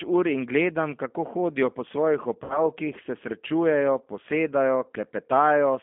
ur in gledam, kako hodijo po svojih opravkih, se srečujejo, posedajo, klepetajo,